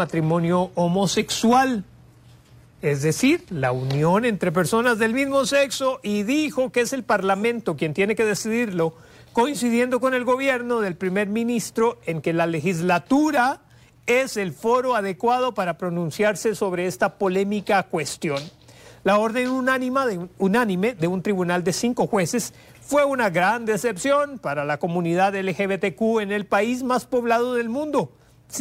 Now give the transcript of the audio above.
matrimonio homosexual, es decir, la unión entre personas del mismo sexo, y dijo que es el Parlamento quien tiene que decidirlo, coincidiendo con el gobierno del primer ministro en que la legislatura es el foro adecuado para pronunciarse sobre esta polémica cuestión. La orden unánime de, un tribunal de cinco jueces fue una gran decepción para la comunidad LGBTQ en el país más poblado del mundo